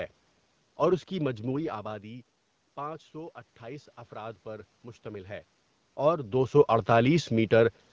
اور اس کی مجموعی آبادی ۵۶۸ افراد پر مشتمل ہے اور ۲۴۸ میٹر